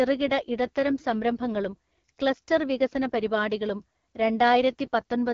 ചെറുകിട ഇടത്തരം സംരംഭങ്ങളും ക്ലസ്റ്റര്‍ വികസന പരിപാടികളും രണ്ടായിരത്തിപത്തൊന്‍പതില്‍